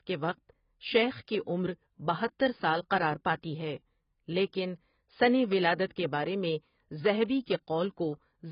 کے وقت شیخ کی عمر بہتر سال قرار پاتی ہے، لیکن سنِ ولادت کے بارے میں ذہبی کے قول کو